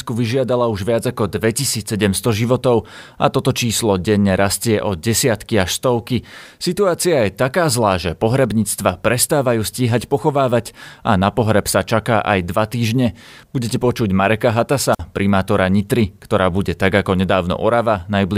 vyžiadala už viac ako 2700 životov a toto číslo denne rastie o desiatky až stovky. Situácia je taká zlá, že pohrebníctva prestávajú stíhať pochovávať a na pohreb sa čaká aj dva týždne. Budete počuť Mareka Hatasa, primátora Nitry, ktorá bude tak ako nedávno Orava najbližšie